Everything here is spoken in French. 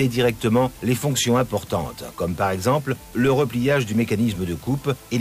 directement les fonctions importantes, comme par exemple le repliage du mécanisme de coupe et